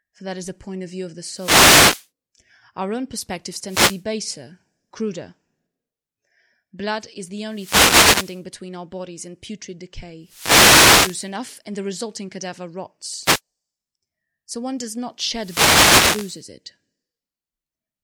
for that is the point of view of the soul. Our own perspectives tend to be baser, cruder. Blood is the only thing standing between our bodies and putrid decay. Loose enough, and the resulting cadaver rots. So one does not shed blood, but loses it